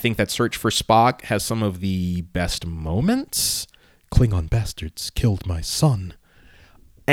think that Search for Spock has some of the best moments. Klingon bastards killed my son.